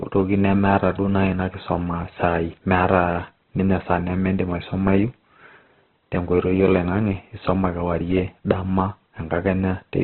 toki nemeeta duo nai inakisoma saii. Meeta ninye esaa nimidim aisumayu, tenkoitoi oloing'ang'e, isuma kewarie ,dama, tenkakenya,